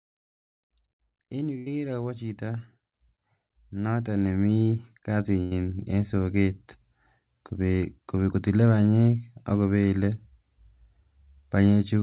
En yuu kekeree akobo chito noton nemii kasinyin en sokeet kotile banyeek akoo belee, banyechu